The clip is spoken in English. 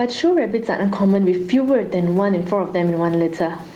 but show rabbits are uncommon with fewer than one in four of them in one litter